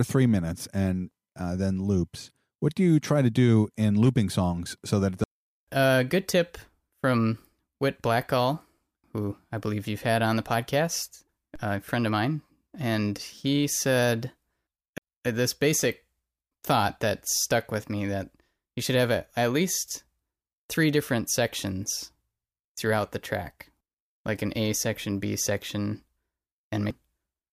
three minutes and uh, then loops. What do you try to do in looping songs so that it A uh, good tip from Whit Blackall, who I believe you've had on the podcast, a friend of mine, and he said uh, this basic thought that stuck with me that you should have a, at least three different sections throughout the track, like an A section, B section, and maybe